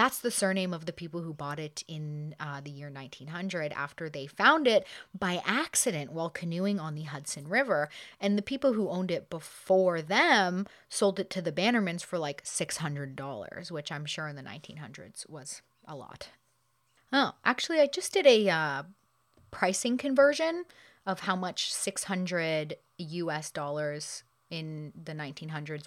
that's the surname of the people who bought it in uh, the year 1900 after they found it by accident while canoeing on the Hudson River. And the people who owned it before them sold it to the Bannermans for like $600, which I'm sure in the 1900s was a lot. Oh, actually, I just did a uh, pricing conversion of how much 600 US dollars in the 1900s